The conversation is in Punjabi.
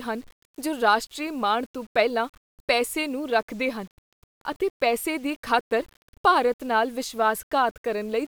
ਹਨ ਜੋ ਰਾਸ਼ਟਰੀ ਮਾਣ ਤੋਂ ਪਹਿਲਾਂ ਪੈਸੇ ਨੂੰ ਰੱਖਦੇ ਹਨ ਅਤੇ ਪੈਸੇ ਦੀ ਖ਼ਾਤਰ ਭਾਰਤ ਨਾਲ ਵਿਸ਼ਵਾਸਘਾਤ ਕਰਨ ਲਈ